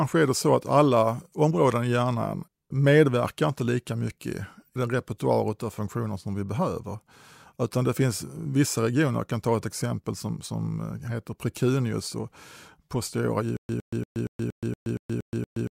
Kanske är det så att alla områden i hjärnan medverkar inte lika mycket i den repertoar av funktioner som vi behöver. Utan det finns vissa regioner, jag kan ta ett exempel som, som heter precunius och posteriora gyrus